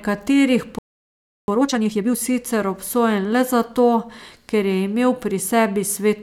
nekaterih poročanjih je bil sicer obsojen le zato, ker je imel pri sebi Sveto